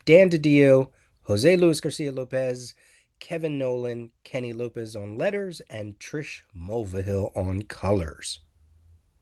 Dan DiDio, Jose Luis Garcia Lopez, Kevin Nowlan, Kenny Lopez on letters, and Trish Mulvihill on colors.